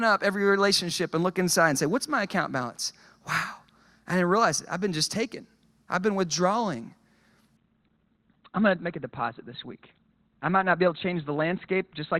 up every relationship and look inside and say what's my account balance wow i didn't realize it i've been just taking i've been withdrawing i'm going to make a deposit this week I might not be able to change the landscape, just like